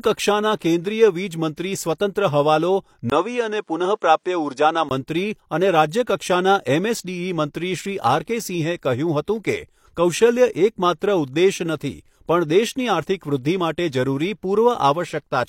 કક્ષાનાં કેન્દ્રીય વીજ મંત્રી સ્વતંત્ર હવાલો, નવી અને પુનઃપ્રાપ્ય ઊર્જાના મંત્રી અને રાજ્ય કક્ષાના એમએસડીઇ મંત્રી શ્રી આર કે સિંહે કહ્યું હતું કે, કૌશલ્ય એકમાત્ર ઉદ્દેશ નથી, પણ દેશની આર્થિક વૃદ્ધિ માટે જરૂરી પૂર્વઆવશ્યકતા